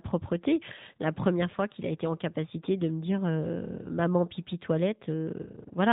propreté. La première fois qu'il a été en capacité de me dire euh, maman, pipi, toilette, voilà.